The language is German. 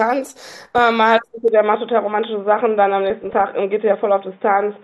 Distanz. Äh, mal, der macht total romantische Sachen, dann am nächsten Tag ähm, geht er voll auf Distanz.